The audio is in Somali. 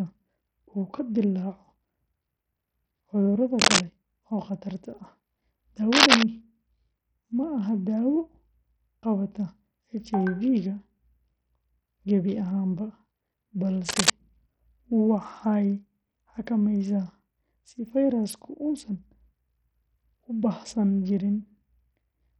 uu ka dillaaco cuduro kale oo khatarta ah. Dawadani ma daawo qabata HIV-ga gebi ahaanba, balse waxay xakameysaa si fayrasku uusan u baahsan jirin,